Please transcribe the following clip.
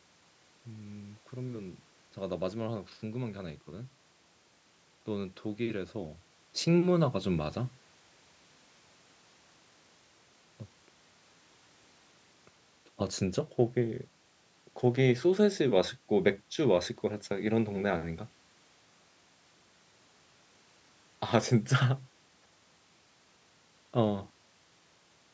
음, 그러면 잠깐 나 마지막으로 하나 궁금한 게 하나 있거든. 너는 독일에서 식문화가 좀 맞아? 아, 진짜? 거기 거기 소세지 맛있고 맥주 맛있고 살짝 이런 동네 아닌가? 아, 진짜? 어.